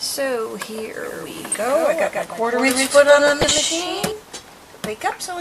so here we go. I got my quarter inch foot on the machine. Wake up, silly